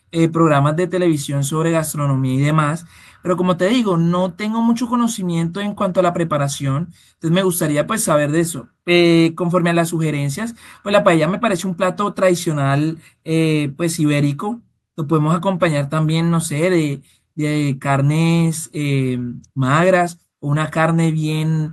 eh, programas de televisión sobre gastronomía y demás, pero como te digo, no tengo mucho conocimiento en cuanto a la preparación, entonces me gustaría pues saber de eso. Eh, conforme a las sugerencias, pues la paella me parece un plato tradicional eh, pues ibérico. Lo podemos acompañar también, no sé, de de carnes eh, magras, o una carne bien,